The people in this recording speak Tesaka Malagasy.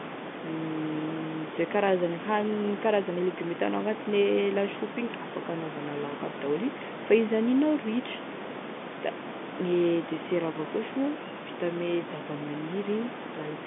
ze karazane hany karazane legiome hitanao agnatine lasopy igny afaka hanaovanao laoky aby daoly zany fa aninao ritry da gne desera avao koa hozy gn'olo, vita ame zava-maniry igny lalasika